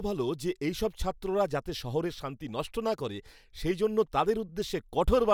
ভালো যে, এই সব ছাত্ররা যাতে শহরের শান্তি নষ্ট না করে, সে জন্য তাদের উদ্দেশ্যে কঠোর